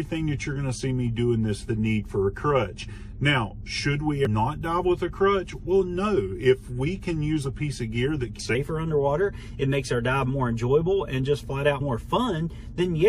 everything that you're going to see me do in this the need for a crutch. Now, should we not dive with a crutch? Well, no. If we can use a piece of gear that safer underwater, it makes our dive more enjoyable and just flat out more fun, then